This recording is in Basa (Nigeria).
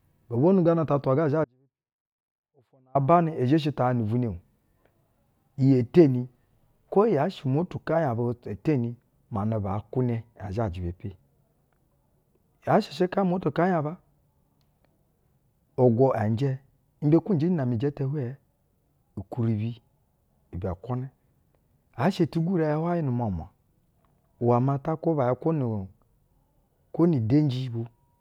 Gobwonu gana ta atwa ga zhajɛ, aa banɛ, e zhe shi tahaƞnu ni ivwunɛ o iyi ee teni. Kwo yaa shɛ umotu-ukɛnyɛ aba ee teni manɛbɛ ɛɛ kwunɛ nazhɛ aa zhajɛ be pe. Yaa shɛ shɛ kaa umotu ukanyɛ aba, ugwu ɛɛ njɛ. Imbe kuƞ na-amɛ ijɛtɛ hwɛɛ? Ukwuribi ibɛ kwunɛ. Yaa shɛ eti gwure ya hwayɛ na-umwamwa iwɛ maa ta kwuba ya kwo nu, kwo nu udenji.